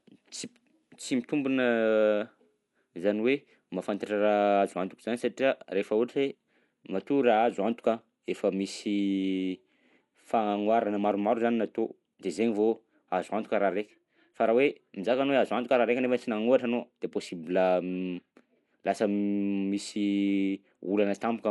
Ts- tsy mitombina izany hoe mahafantatra raha azo antoka zany satria rehefa ohatra hoe matoa raha azo antoka efa misy fagnoharana maromaro zany natao de zainy vao azo antoka raha raika fa raha hoe mizaka anao hoe azo antoka raha raika nefa sy nanohatra anao de possibla lasa misy olana tampoka